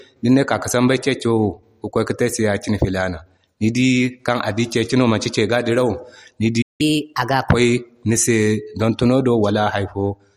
din ne kaki sambu ay keke wo ki te ay se yakine filana. Ni dii kan adi Keke no kan manti Kee ga dirau ni dii aga kway ni se dontano do wala hayfo